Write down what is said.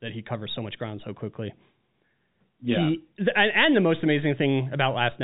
that he covers so much ground so quickly. Yeah. He, and, and the most amazing thing about last